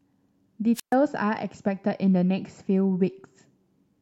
details are expected in the next few weeks